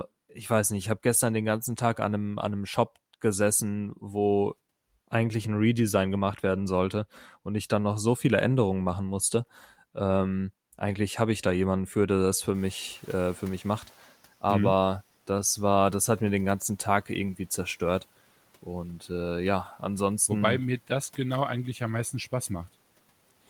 ich weiß nicht, ich habe gestern den ganzen Tag an einem, an einem Shop gesessen, wo eigentlich ein Redesign gemacht werden sollte und ich dann noch so viele Änderungen machen musste. Ähm, eigentlich habe ich da jemanden für, der das für mich, äh, für mich macht. Aber mhm. das war, das hat mir den ganzen Tag irgendwie zerstört. Und äh, ja, ansonsten. Wobei mir das genau eigentlich am meisten Spaß macht.